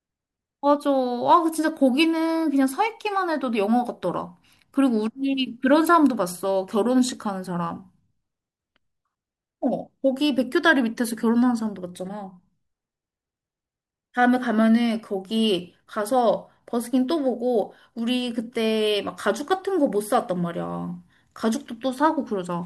맞아. 아, 그 진짜 거기는 그냥 서 있기만 해도 영화 같더라. 그리고 우리 그런 사람도 봤어. 결혼식 하는 사람. 어. 거기 백교다리 밑에서 결혼하는 사람도 봤잖아. 다음에 가면은 거기 가서 버스킹 또 보고 우리 그때 막 가죽 같은 거 못 사왔단 말이야. 가죽도 또 사고 그러자.